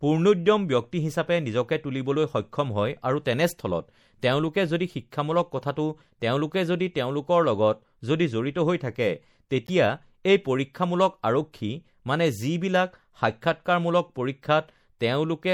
পূৰ্ণোদ্যম ব্যক্তি হিচাপে নিজকে তুলিবলৈ সক্ষম হয় আৰু তেনেস্থলত তেওঁলোকে যদি শিক্ষামূলক কথাটো তেওঁলোকে যদি তেওঁলোকৰ লগত যদি জড়়িত হৈ থাকে তেতিয়া এই পৰীক্ষামূলক আৰক্ষী মানে যিবিলাক সাক্ষাৎকাৰমূলক পৰীক্ষাত তেওঁলোকে